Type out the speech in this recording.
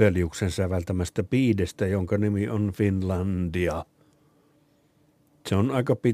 Sibeliuksen säveltämästä piidestä, jonka nimi on Finlandia. Se on aika